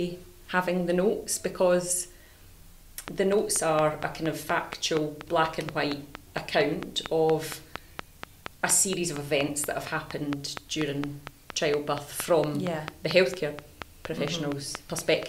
having the notes because the notes are a kind of factual black and white account of a series of events that have happened during childbirth from yeah. the healthcare professionals' mm -hmm. perspective.